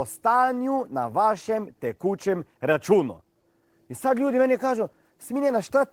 stanju na vašem tekućem računu. I sad ljudi meni kažu, Smiljena, šta